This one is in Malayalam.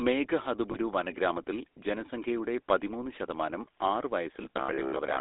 മേഘഹതുബുരു വനഗ്രാമത്തിൽ, ജനസംഖ്യയുടെ പതിമൂന്ന് ശതമാനം ആറ് വയസ്സിൽ താഴെയുള്ളവരാണ്.